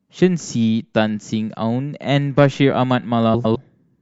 Shen Xi Tan Sin Aun and Bashir Ahmad Mallal